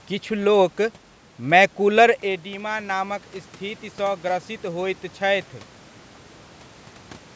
किछु लोक macular edema नामक स्थिति सँ ग्रसित होइत छथि।